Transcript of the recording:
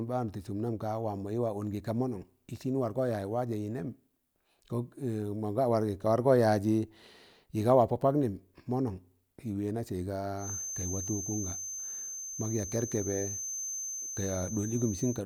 baa nụ tị sụm nam ka wan yị wa ọngị ka mọnọn ịsịn mọnga ya wajẹ yị nẹm mọnga ya wajẹ yị nẹm mọnga ga wargị kụ wargọ yajị yịga wa pọ poknịm mọnọn yị wana sẹ yị ga gaị watụ wọ kụnga mọk ya kẹrkẹbẹ ka ɗọọn ịgụm ịsịn ka